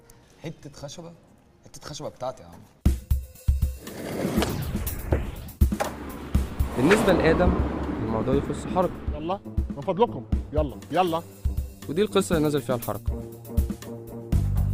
حتة خشبة حتة خشبة بتاعتي يا عم بالنسبة لآدم الموضوع يخص حركة يلا من فضلكم يلا يلا ودي القصة اللي نزل فيها الحركة